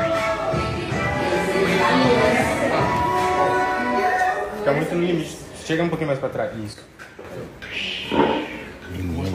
Fica muito no limite. Chega um pouquinho mais pra trás. Isso. Tá Menina